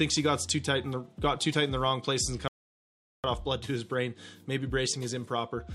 thinks he got too tight in the got too tight in the wrong places and cut off blood to his brain. Maybe bracing is improper.